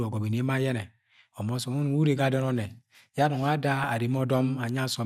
ọgọbini emo ayẹnẹ. Ọmosọm unọng ure ga adọn ọnnẹ yẹ anong ada areme ọdọm anyi asom